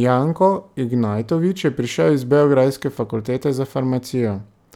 Janko Ignajtović je prišel z beograjske Fakultete za farmacijo.